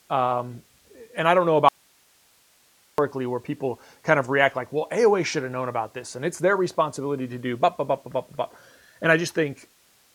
um, and I don't know about historically where people kind of react like, well, AOA should have known about this, and it's their responsibility to do bup, bup, bup, bup, bup, bop. And I just think,